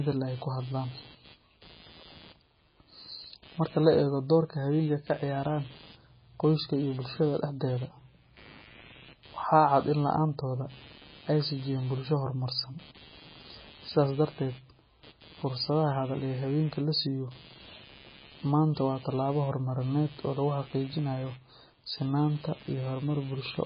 madal ay ku hadlaan. Marka la eego doorka haweenku ka ciyaaraan qoyska iyo bulshada dhexdeeda, waxaa cad in la’aantooda aysan jirin bulsho horumarsan. Sidaas darteed, fursadaha hadal ee haweenka la siiyo maanta waa tallaabo horumarineed oo lagu xaqiijinayo sinnaanta iyo horumar bulsho